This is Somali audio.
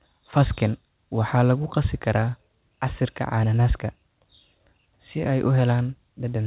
Fersken waxaa lagu qasi karaa casiirka cananaaska si ay u helaan dhadhan